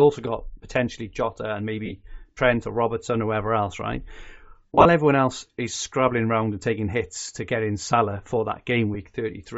also got potentially Jota and maybe Trent or Robertson or whoever else, right? While everyone else is scrabbling around and taking hits to get in Salah for that game week 33,